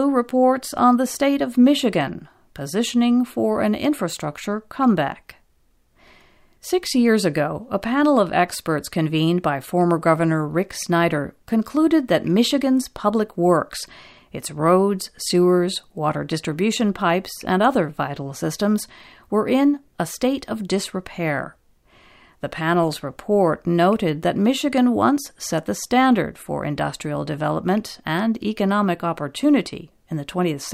reports on the state of Michigan, positioning for an infrastructure comeback. Six years ago, a panel of experts convened by former Governor Rick Snyder concluded that Michigan's public works, its roads, sewers, water distribution pipes, and other vital systems, were in a state of disrepair. The panel's report noted that Michigan once set the standard for industrial development and economic opportunity in the 20th